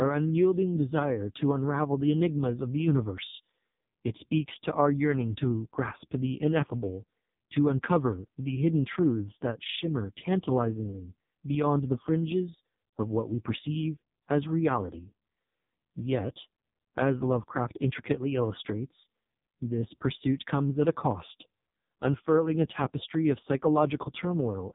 our unyielding desire to unravel the enigmas of the universe. It speaks to our yearning to grasp the ineffable, to uncover the hidden truths that shimmer tantalizingly beyond the fringes of what we perceive as reality. Yet, as Lovecraft intricately illustrates, this pursuit comes at a cost, unfurling a tapestry of psychological turmoil